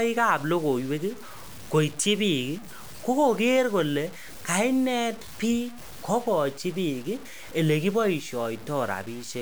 ab lokoywek koiti bik koker Kole kannet bik Kochi bik olekibaishoitoi rabinik